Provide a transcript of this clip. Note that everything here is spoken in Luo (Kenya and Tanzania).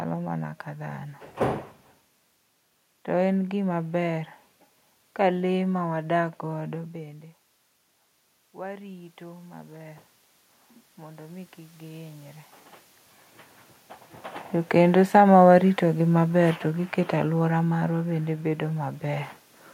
chalo mana ka dhano. To en gimaber ka lee mawadak godo bende warito maber mondo omi kik gihinyre, to kendo sama waritogi maber to giketo alwora marwa bende bedo maber.